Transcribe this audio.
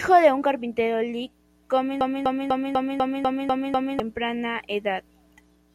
de un carpintero, Lick comenzó temprana edad.